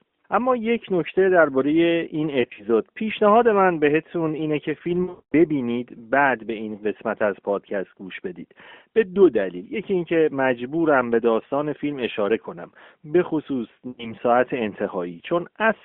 اما یک نکته درباره این اپیزود پیشنهاد من بهتون اینه که فیلم رو ببینید بعد به این قسمت از پادکست گوش بدید به دو دلیل یکی اینکه مجبورم به داستان فیلم اشاره کنم به خصوص ساعت انتهایی چون اصل